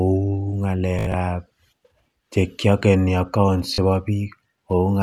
kouu ng'alekab che kiokeni accounts chebo biik, kouu